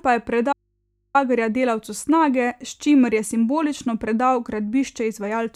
pa je predal bagerja delavcu Snage, s čimer je simbolično predal gradbišče izvajalcu